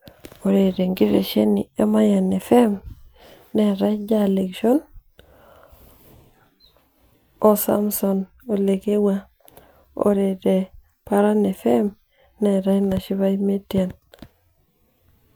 Ore tenkireshenj emayian fm neetai Jaal Lekishon oo Samson oo Lekewua. Ore te Paran fm neetai Nashipai Metian.